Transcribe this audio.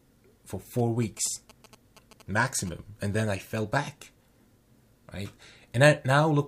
for four weeks maximum and then i fell back right and I, now looking